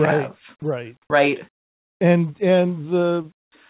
right, have? Right. Right. And and the